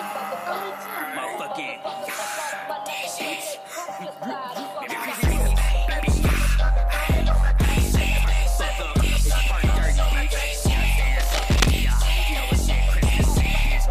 Motherfucking